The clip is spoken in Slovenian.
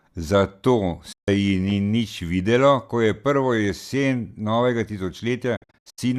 Zato ji ni nič videlo, ko je prvo jesen novega tisočletja sinu